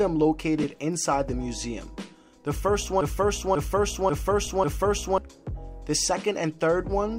them located inside the museum. The first one The second and third ones